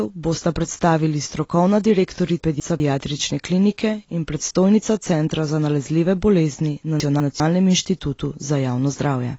bosta predstavili strokovna direktorica pediatrične klinike in predstojnica centra za nalezljive bolezni na Nacionalnem inštitutu za javno zdravje.